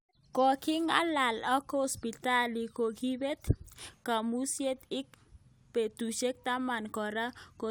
Kokikongalal ak Hospitali kokibet kabuzet ik betushek taman koran